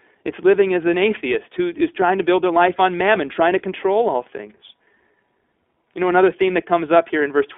It's living as an atheist who is trying to build their life on mammon, trying to control all things. You know, another theme that comes up here in verse